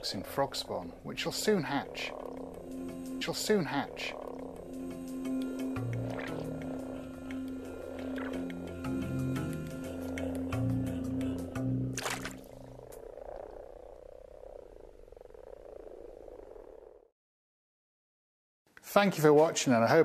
in frog spawn, which will soon hatch. Thank you for watching and I hope